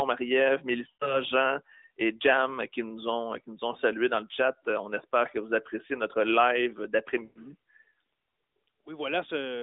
Marie-Ève, Mélissa, Jean, et Jam qui nous ont, qui nous ont salués dans le chat. Euh, on espère que vous appréciez notre live d'après-midi. Oui, voilà, ce,